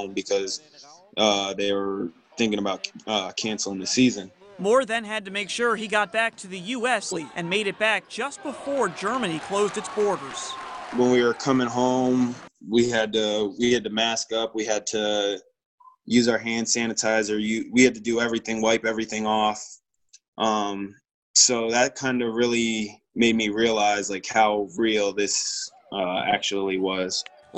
because uh, they were thinking about uh, canceling the season. Moore then had to make sure he got back to the U.S. safely and made it back just before Germany closed its borders. When we were coming home, we had to we had to mask up. We had to use our hand sanitizer. You, we had to do everything, wipe everything off. Um, so that kind of really made me realize like how real this uh, actually was.